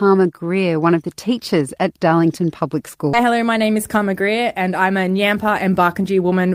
Karma Greer, one of the teachers at Darlington Public School. hello, my name is Karma Greer, and I'm a Nyampa and Barkindji woman